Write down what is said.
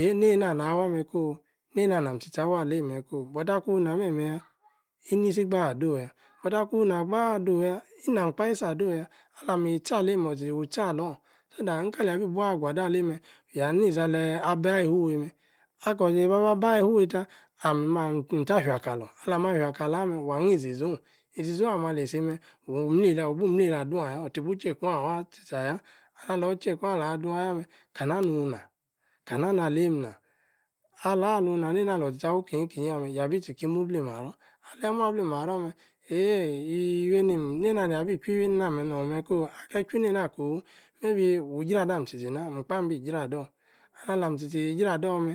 eeke nene na wq me ko nena nam tsitsi awo alerem me̱ cucung ina me̱me̱ ya inisi gba adowu ya but akung ina gba adowu ya inam kpa isi adowu ya alam itsi aleem me otsitsi wu tsi alo so that nka li ya bi bua gwadc ale me ya ni izi ala baa ifufe me ako otsitsi maba baa ifufee me ako otsitsi maba baa ifufee ta am ta fya kalo alam afya kalo ame̱ wa ni iziza ong izizong ame ali isi me̱ wa mueya gbong aya otibu icheck ong awa alo cheek ong ala chung aya me̱ kana nung na kana nalem ina Ala alung inanena alo tsitsi awi inkinyi inkinyi ya yabi tsi ki muble imaro̱. aleeyi imuable̱ marọ mẹ iywi eyim nena ni abi ichwi nena wi nene nona nee kofu wi dra dim ami tsitsi idra do. may be wi o jra adim